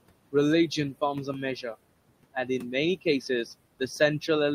Religion forms a major, and in many cases, the central